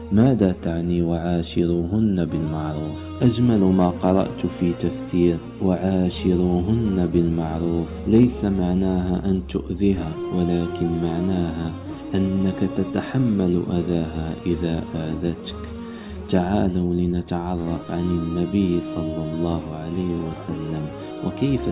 ماذا تعني وعاشروهن بالمعروف أجمل ما قرأت في تفسير وعاشروهن بالمعروف ليس معناها أن تؤذيها ولكن معناها أنك تتحمل أذاها إذا آذتك تعالوا لنتعرف عن النبي صلى الله عليه وسلم وكيف